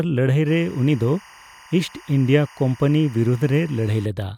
ᱞᱟᱹᱲᱦᱟᱹᱭ ᱨᱮ ᱩᱱᱤᱫᱚ ᱤᱥᱴ ᱤᱱᱰᱤᱭᱟ ᱠᱳᱢᱯᱟᱱᱤ ᱵᱤᱨᱩᱫᱷ ᱨᱮᱭ ᱞᱟᱹᱲᱦᱟᱹᱭ ᱞᱮᱫᱟ ᱾